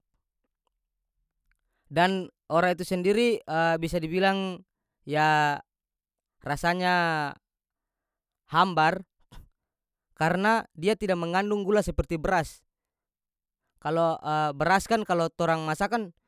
dan ora itu sendiri bisa dibilang ya rasanya hambar karena dia tidak mengandung gula seperti bras kalo bras kan kalo torang masak kan